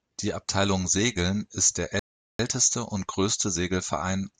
Die Abteilung Segeln ist der älteste und größte Segelverein